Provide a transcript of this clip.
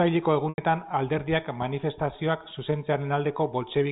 Uztaileko Egunetan, alderdiak manifestazioak zuzentzearen aldeko boltxebike